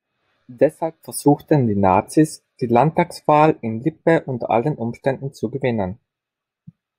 Deshalb versuchten die Nazis, die Landtagswahl in Lippe unter allen Umständen zu gewinnen.